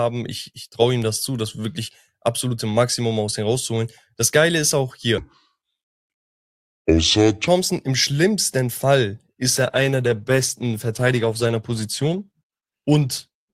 haben. Ich, ich traue ihm das zu, das wirklich absolute Maximum aus denen rauszuholen. Das Geile ist auch hier, Außer Thompson, im schlimmsten Fall ist er einer der besten Verteidiger auf seiner Position und